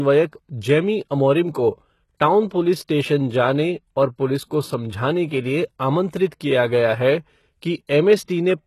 Jamie Amorim को town police station जाने और पुलिस को समझाने के लिए आमंत्रित किया गया है कि एमएसटी ने